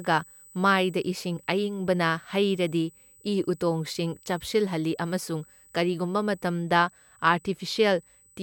ꯃꯥꯢꯗ ꯏꯁꯤꯡ ꯑꯌꯤꯡꯕꯅ ꯍꯩꯔꯗꯤ ꯢ ꯎꯇꯣꯡꯁꯤꯡ ꯆꯞꯁꯤꯟꯍꯜꯂꯤ ꯑꯃꯁꯨꯡ ꯀꯔꯤꯒꯨꯝꯕ ꯃꯇꯝꯗ ꯑꯥꯔꯇꯤꯐꯤꯁ꯭ꯌꯦꯜ